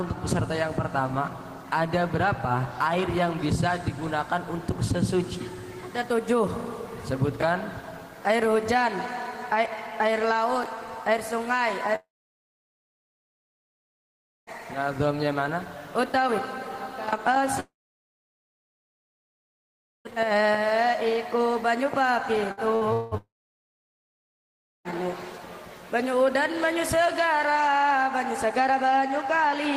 untuk peserta yang pertama, ada berapa air yang bisa digunakan untuk sesuci? Ada tujuh. Sebutkan. Air hujan, air, air laut, air sungai, air Nazomnya mana? Utawi. ne, iku banyu papitu, Banyu udan, banyu segara, banyu segara, banyu